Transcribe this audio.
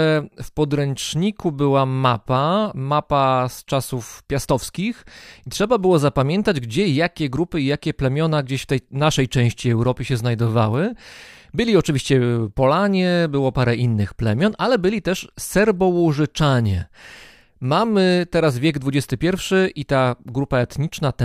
w podręczniku była mapa, mapa z czasów piastowskich i trzeba było zapamiętać, gdzie jakie grupy i jakie plemiona gdzieś w tej naszej części Europy się znajdowały. Byli oczywiście Polanie, było parę innych plemion, ale byli też serbołużyczanie. Mamy teraz wiek XXI i ta grupa etniczna,